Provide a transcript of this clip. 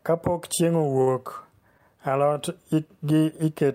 Ka pok chieng owuok, a lot gi iketo